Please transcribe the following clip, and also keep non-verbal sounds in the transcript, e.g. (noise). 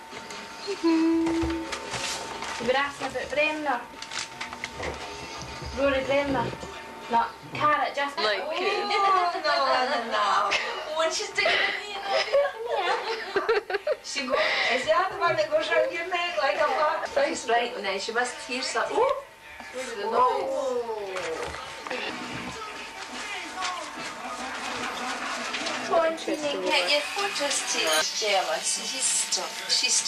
Mm-hmm. asking about Brenda. Rory Brenda. Like, kind just... Like... Oh, (laughs) no, no, no. Он ще стає She go, is that the one that goes around your neck like a fox? she's right now, she must hear something. Oh, oh. pointing get your photo still. She's jealous. She's stopped. She's